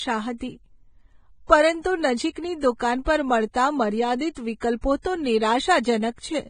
આશા હતી, પરંતુ નજીકની દુકાન પર મળતાં મર્યાદિત વિકલ્પો તો નિરાશાજનક છે.